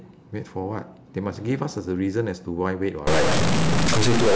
wait for what they must give us as a reason as to why wait [what] right cause say two